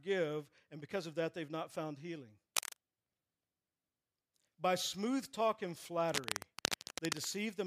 forgive, and because of that, they've not found healing. By smooth talk and flattery, they deceive the